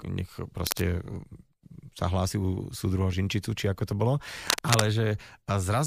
nech proste sa hlásil súdruho Žinčicu, či ako to bolo, ale že zrazu